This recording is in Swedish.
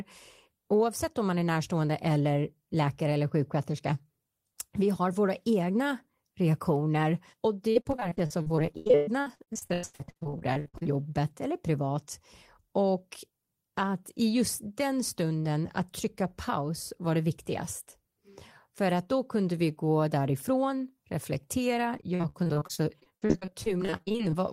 oavsett om man är närstående eller läkare eller sjuksköterska. Vi har våra egna reaktioner och det påverkas av våra egna stressfaktorer på jobbet eller privat. Och att i just den stunden att trycka paus var det viktigast. För att då kunde vi gå därifrån, reflektera, jag kunde också försöka tuna in vad,